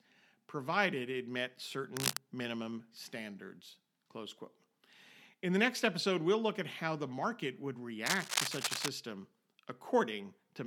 provided it met certain minimum standards. Close quote. In the next episode, we'll look at how the market would react to such a system according to